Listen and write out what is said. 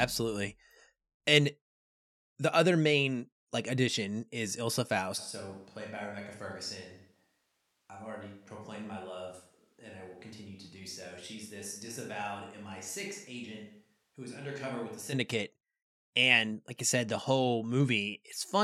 absolutely. And the other main like addition is Ilsa Faust, so played by Rebecca Ferguson. I've already proclaimed my love and I will continue to do so. She's this disavowed MI6 agent who is undercover with the syndicate and like I said, the whole movie is fun